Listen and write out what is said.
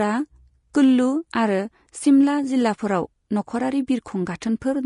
कुल्लु आरो शिमला जिल्लाफोराव नखरारि बिरखं गाथोनफोर